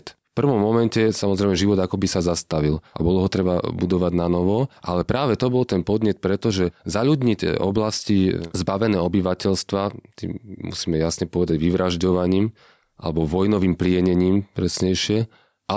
prvom momente samozrejme život akoby sa zastavil a bolo ho treba budovať na novo, ale práve to bol ten podnet, pretože zaľudniť oblasti zbavené obyvateľstva, tým musíme jasne povedať vyvražďovaním alebo vojnovým plienením presnejšie,